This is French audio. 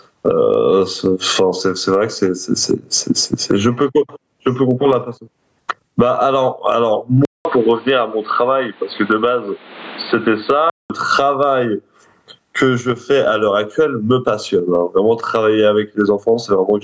Euh, c'est, enfin, c'est c'est vrai que c'est, c'est, c'est, c'est, c'est- c'est- je peux, co- je peux comprendre la personne. Bah, alors, alors, moi, pour revenir à mon travail, parce que de base, c'était ça, le travail que je fais à l'heure actuelle me passionne. hein. Vraiment, travailler avec les enfants, c'est vraiment que